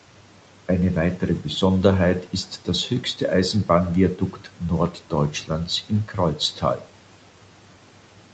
Eine weitere Besonderheit ist das höchste Eisenbahnviadukt Norddeutschlands im Kreuztal.